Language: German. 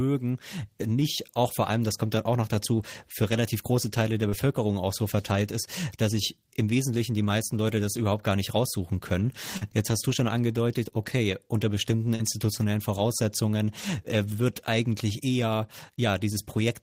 Vermögen nicht auch vor allem, das kommt dann auch noch dazu, für relativ große Teile der Bevölkerung auch so verteilt ist, dass ich im Wesentlichen die meisten Leute das überhaupt gar nicht raussuchen können. Jetzt hast du schon angedeutet, okay, unter bestimmten institutionellen Voraussetzungen äh, wird eigentlich eher ja dieses